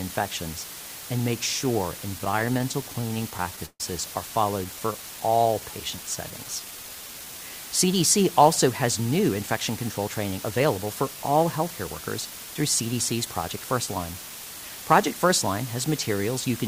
infections and make sure environmental cleaning practices are followed for all patient settings. CDC also has new infection control training available for all healthcare workers through CDC's Project Firstline. Project Firstline has materials you can